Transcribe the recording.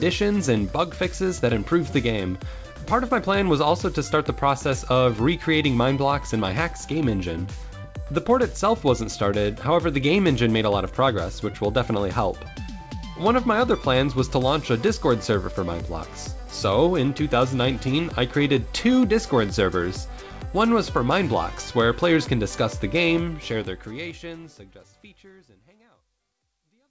additions and bug fixes that improved the game. Part of my plan was also to start the process of recreating Mine Blocks in my Haxe game engine. The port itself wasn't started, however the game engine made a lot of progress, which will definitely help. One of my other plans was to launch a Discord server for Mine Blocks. So, in 2019, I created two Discord servers. One was for Mine Blocks, where players can discuss the game, share their creations, suggest features, and hang out. The other